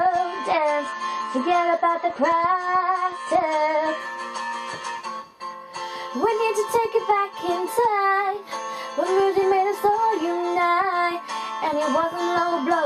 dance Forget about the past We need to take it back in time What really made us all unite And it wasn't low blows